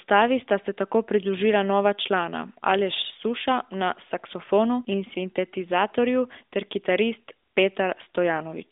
Postavi sta se tako pridružila nova člana Aleš Suša na saksofonu in sintetizatorju ter kitarist Petar Stojanović.